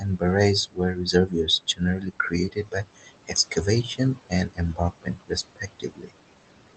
and barays were reservoirs, generally created by excavation and embankment, respectively.